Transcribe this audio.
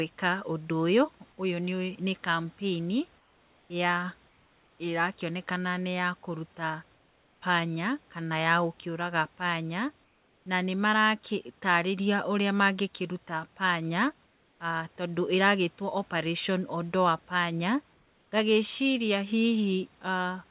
gwĩka ũndũ ũyũ, ũyũ nĩ campaign ya ĩrakĩonekana nĩ ya kũruta panya kana ya gũkĩũraga panya. Na nĩ marataarĩria ũrĩa mangĩkĩruta panya tondũ ĩragĩtwo Operation Ondoa Panya. Ngagĩciria hihi